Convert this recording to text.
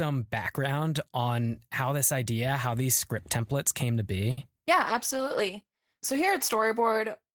some background on how this idea, how these script templates came to be? Yeah, absolutely. So, here at Storyboard,